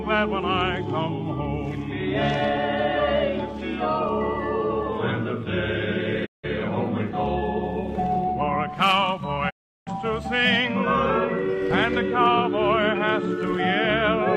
glad when I come home. And the day home we go. For a cowboy to sing. And a cowboy has to yell